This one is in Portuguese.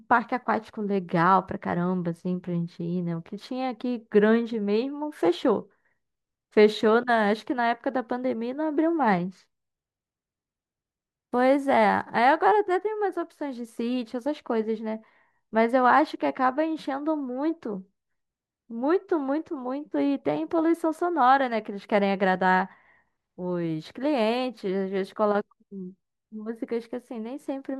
parque aquático legal pra caramba, assim, pra gente ir, né? O que tinha aqui grande mesmo, fechou. Fechou, na, acho que na época da pandemia não abriu mais. Pois é, aí agora até tem umas opções de sítio, essas coisas, né? Mas eu acho que acaba enchendo muito, muito, muito, muito, e tem poluição sonora, né? Que eles querem agradar os clientes, às vezes colocam músicas que assim nem sempre